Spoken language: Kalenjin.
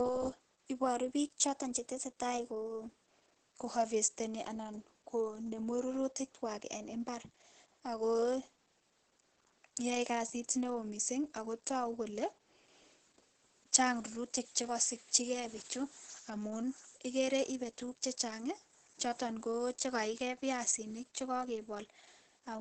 iboru biik choton chetesetai ko havesteni anan konemu rurutikwak en imbar ak ko yoe kasit newo mising ak ko toku kole chang rurutik chekosikyike bichu amun ikere ibee tukuk chechang choton ko chekaike biasinik chekokebol ak